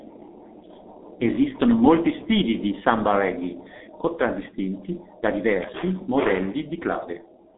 Esistono molti stili di samba-reggae, contraddistinti da diversi modelli di clave.